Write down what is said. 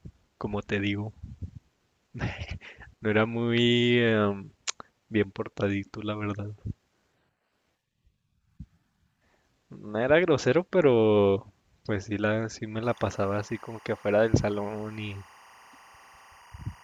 como te digo, no era muy em, bien portadito, la verdad. No era grosero, pero pues sí, la, sí me la pasaba así como que afuera del salón y